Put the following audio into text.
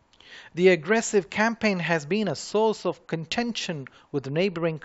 the aggressive campaign has been a source of contention with neighbouring